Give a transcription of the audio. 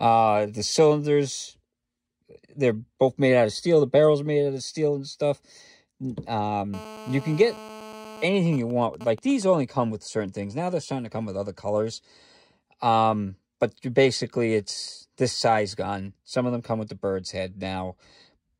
Uh, the cylinders, they're both made out of steel. The barrel's made out of steel and stuff. Um, you can get anything you want. Like these only come with certain things. Now they're starting to come with other colors. Um, but basically it's this size gun. Some of them come with the bird's head now,